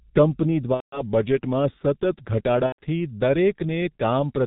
company દ્વારા બજેટમાં સતત ઘટાડાથી દરેકને કામ